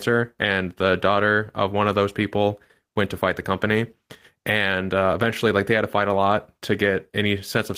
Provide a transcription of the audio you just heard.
cancer and the daughter of one of those people went to fight the company and uh, eventually like they had to fight a lot to get any sense of